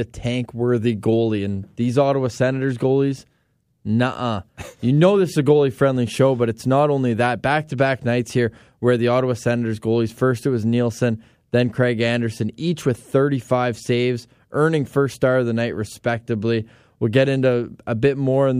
a tank worthy goalie. And these Ottawa Senators goalies, nah. you know this is a goalie friendly show, but it's not only that. Back to back nights here where the Ottawa Senators goalies, first it was Nilsson, then Craig Anderson, each with 35 saves, earning first star of the night respectively. We'll get into a bit more on